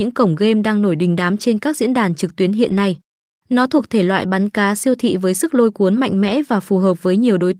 những cổng game đang nổi đình đám trên các diễn đàn trực tuyến hiện nay. Nó thuộc thể loại bắn cá siêu thị với sức lôi cuốn mạnh mẽ và phù hợp với nhiều đối